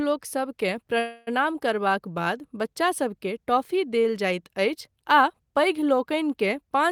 पैघलोकसबकेँ प्रणाम करबाक बाद बच्चासबकेँ टॉफ़ी देल जाइत अछि आ पैघ लोकनिकेँ पान